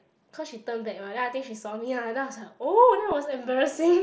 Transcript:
cause she turn back mah then I think she saw me lah then I was like oh that was embarrassing